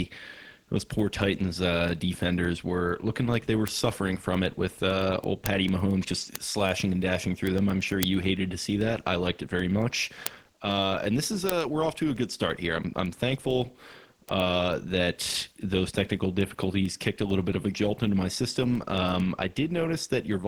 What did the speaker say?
those poor Titans uh, defenders were looking like they were suffering from it with uh, old Patty Mahomes just slashing and dashing through them. I'm sure you hated to see that. I liked it very much. Uh, and this is a, uh, we're off to a good start here. I'm, I'm thankful uh, that those technical difficulties kicked a little bit of a jolt into my system. Um, I did notice that your volume